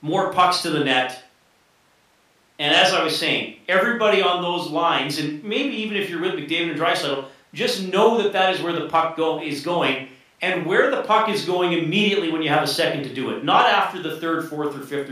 more pucks to the net. And as I was saying, everybody on those lines, and maybe even if you're with McDavid and Draisaitl, just know that that is where the puck go- is going and where the puck is going immediately when you have a second to do it, not after the third, fourth, or fifth